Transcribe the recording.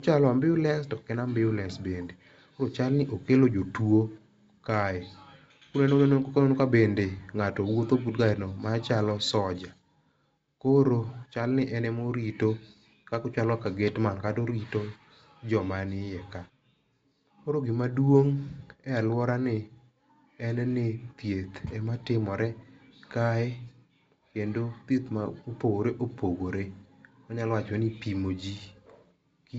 ochalo ambiulens to ok en ambiulens bende. Ochal ni okelo jotuo kae koro aneno ka bende ng'ato wuotho but garino machalo soja. Koro chal ni en ema orito ochalo kaka gateman kata orito joma ni iye ka. Koro gima duong'e aluorani en nithieth ema timore kae kendo thieth ma opogore opogore anyalo wacho ni ipimo ji gi